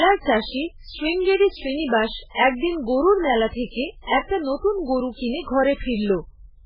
চাষী শ্রীঙ্গেরি শ্রীনিবাস একদিন গরুর মেলা থেকে একটা নতুন গরু কিনে ঘরে ফিরল।